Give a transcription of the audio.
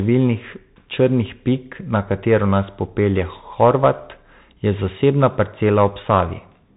številnih črnih pik, na katero nas popelje Horvat, je zasebna parcela ob Savi.